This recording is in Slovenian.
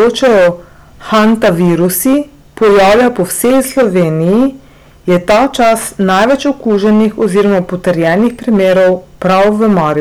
povzročajo hantavirusi, pojavlja po vsej Sloveniji, je tačas največ okuženih oziroma potrjenih primerov prav v